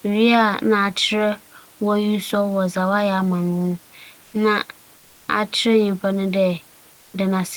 me no ͻkͻree kodurii. Na ͻno ekyir no, mebɛma oehun no dɛ, ber biara no so behia mo mboa tse dɛm no, moso